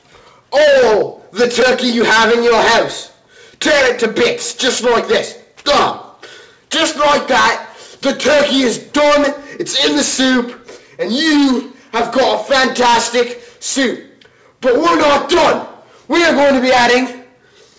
all the turkey you have in your house. Tear it to bits, just like this. Just like that. The turkey is done, it's in the soup, and you have got a fantastic soup. But we're not done. We are going to be adding